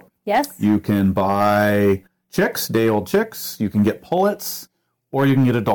Yes. You can buy chicks, day old chicks. You can get pullets or you can get